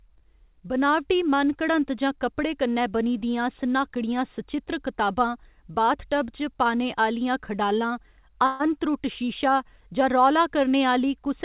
बनावटी मन घड़त जां कपड़े कन्नै बनी दियां सनाह्‌कड़ियां सचित्र कताबां, बाथटब च पाने आह्‌लियां खडालां, अनत्रुट्ट शीशा, जां रौला करने आह्‌ली कुसै